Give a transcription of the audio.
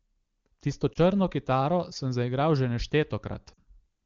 Tisto črno kitaro sem zaigral že neštetokrat.